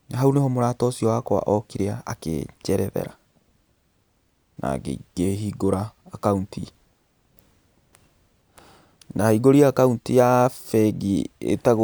hau nĩho mũrata ũcio wakwa okire akĩnjerethera. Na ngĩhingũra akaunti. Ndahingũrire akaũnti ya bengi itagwo